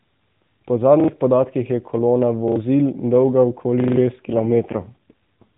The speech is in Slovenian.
Po zadnjih podatkih je kolona vozil dolga okoli šest kilometrov.